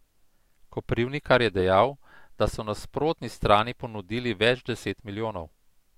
Koprivnikar je dejal, da so nasprotni strani ponudili več deset milijonov.